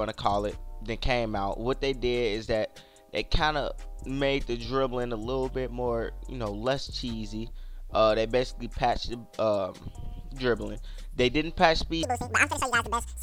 want to call it that came out, what they did is that they kind of made the dribbling a little bit more, you know, less cheesy. Uh, they basically patched the um, dribbling. They didn't patch speed boosting, but I'm finna show you guys the best